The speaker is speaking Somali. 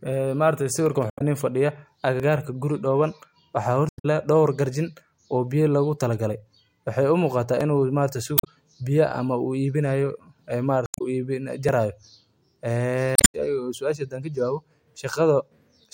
oo ka kuwa ugu asaasisan ee bulshada Kenya ay ku tiirsan tahay, gaar ahaan meelaha ay biyo nadiif ah si sahlan Dad badan ayaa biyo ku iibinaya ay u daboolaan baahida dadka